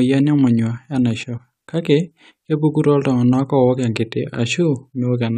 umuoyian emonyua enaishio, kake kepuku tooltung'anak ook enkiti ashu meok